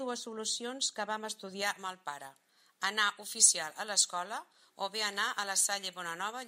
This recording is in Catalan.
dues solucions que vam estudiar amb el pare: anar oficial a l'Escola o bé anar a la Salle Bonanova